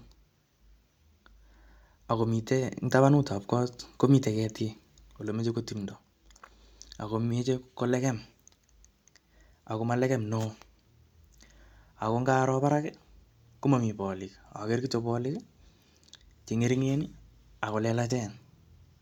Akomite eng' tabanutab kot, komitei ketik ole mechei ko timdo. Akomeche ko lekem, akoma lekem neoo. Ako ngaro barak, komomi bolik, agere kityo bolik che ng'eringen, ako lelachen.